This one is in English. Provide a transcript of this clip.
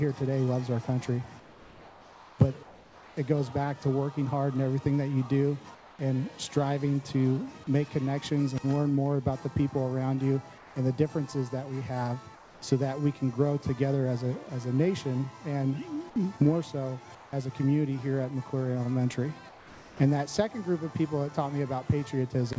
here today loves our country. But it goes back to working hard and everything that you do and striving to make connections and learn more about the people around you and the differences that we have so that we can grow together as a, as a nation and more so as a community here at McClure Elementary. And that second group of people that taught me about patriotism